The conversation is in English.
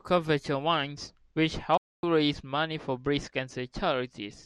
Curvature Wines, which helps to raise money for breast cancer charities.